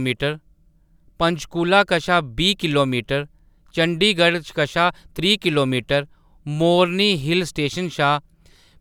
kilometre, Panchkula कशा बीह् kilometre, Chandigarh कशा त्रीह् किलोमीटर, मोरनी हिल स्टेशन शा